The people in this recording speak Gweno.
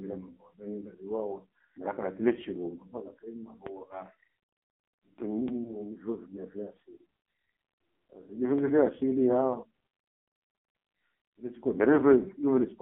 tengera mabogha dailegha ni wawa nirakalatile chirudwaa vaha kakenyi mabogha ifyo fijo fya athili. Ni fingi vya athili yaha, vechikoli meri viwe iwenichikoloka